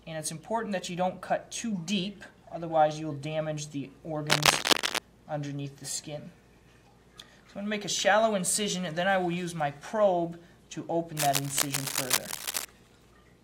and it's important that you don't cut too deep, otherwise you'll damage the organs underneath the skin. So I'm going to make a shallow incision, and then I will use my probe to open that incision further.